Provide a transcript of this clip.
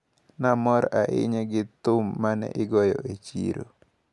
Namor ahinya gi thum mane igoyo e chiro.